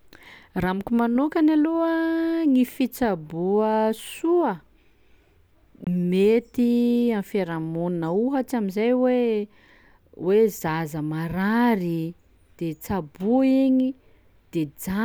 Raha amiko manokany aloha gny fitsaboa soa mety amin'ny fiarahamonina, ohatsy am'izay hoe hoe zaza marary de tsaboa igny de janga